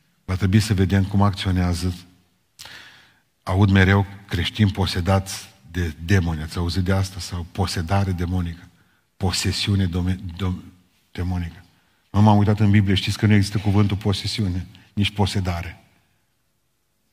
Va trebui să vedem cum acționează. Aud mereu creștini posedați de demoni. Ați auzit de asta? Sau posedare demonică. Posesiune dom- dom- demonică. Nu m-am uitat în Biblie, știți că nu există cuvântul posesiune, nici posedare.